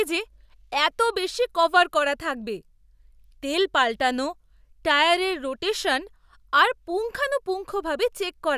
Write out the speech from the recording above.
এত বেশি কভার করা থাকবে। তেল পালটানো, টায়ারের রোটেশন আর পুঙ্খানুপুঙ্খভাবে চেক করা।